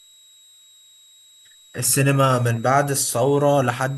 السينما من بعد الثورة لحد